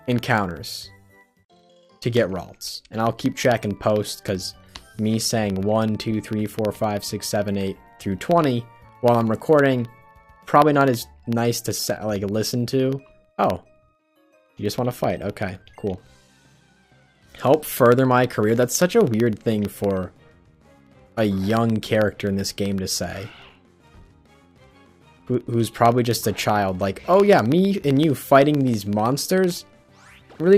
encounters to get Ralts. And I'll keep track and post because me saying 1, 2, 3, 4, 5, 6, 7, 8 through 20 while I'm recording, probably not as nice to set, like listen to. Oh, you just want to fight. Okay, cool. Help further my career. That's such a weird thing for a young character in this game to say who, who's probably just a child, like, oh yeah, me and you fighting these monsters, really